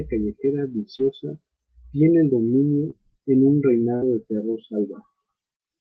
callejera viciosa tiene el dominio en un reinado de terror salvaje.